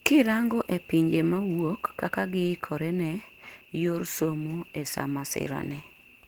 kirango e pinje mawuok, kaka giikore ne ne yor somo e sa masira ni